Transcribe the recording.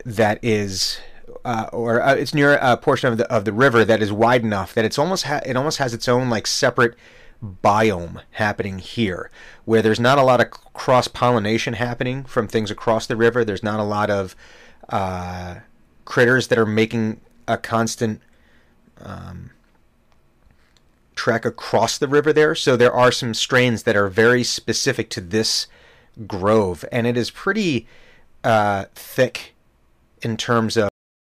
that is. Uh, or uh, it's near a portion of the of the river that is wide enough that it's almost ha- it almost has its own like separate biome happening here, where there's not a lot of cross pollination happening from things across the river. There's not a lot of uh, critters that are making a constant um, trek across the river there. So there are some strains that are very specific to this grove, and it is pretty uh, thick in terms of tree